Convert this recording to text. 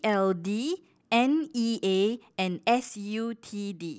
L D N E A and S U T D